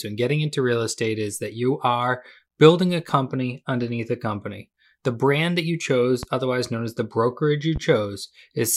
when getting into real estate is that you are building a company underneath a company. The brand that you chose, otherwise known as the brokerage you chose, is